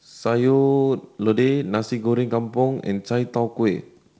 Sayur Lodeh Nasi Goreng Kampung and chai tow kway